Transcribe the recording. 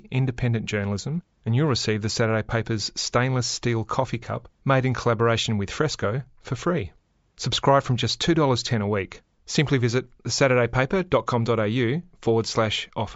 independent journalism, and you'll receive the Saturday paper's stainless steel coffee cup made in collaboration with Fresco for free. Subscribe from just $2.10 a week. Simply visit thesaturdaypaper.com.au forward slash offer.